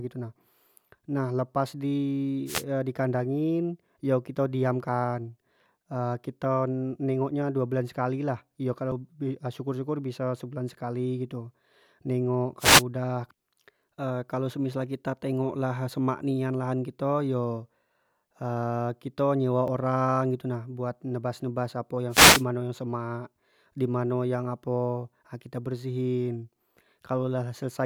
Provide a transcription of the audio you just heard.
gitu nah, nah lepas di kandangin yo kito diam kan kito ne-nenok nyo duo bulan sekali lah syukur-syukur biso sebulan sekali gitu, nengok kalau udah kalau semisal kita tengok lah semak nian lahan kito yo kito nyewa orang gitu nah buat nebas- nebas apo dimano yang semak, dimano yang apo kito bersihin kalau lah selesai